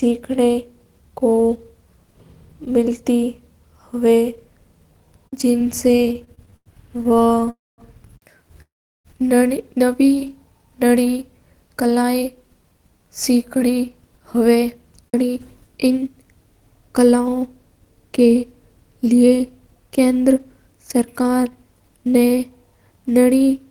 सिकनो मिला हा। खेळा का लेया सरकार ने नई